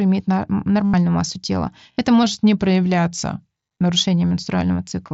имеют нормальную массу тела. Это может не проявляться нарушением менструального цикла.